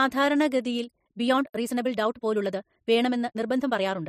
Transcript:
സാധാരണഗതിയിൽ beyond reasonable doubt പോലുള്ളത് വേണമെന്ന് നിര്‍ബന്ധം പറയാറുണ്ട്.